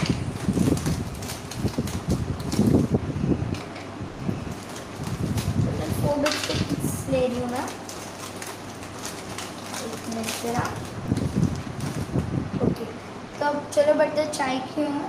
biscuits तो ले रही हूँ मैं एक मिनट ज़रा ओके तो अब चलो बढ़ते चाय की हूँ